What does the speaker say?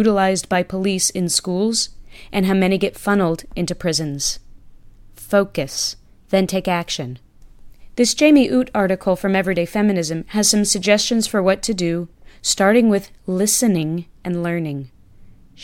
brutalized by police in schools, and how many get funneled into prisons. Focus, then take action. This Jamie Utt article from Everyday Feminism has some suggestions for what to do, starting with listening and learning.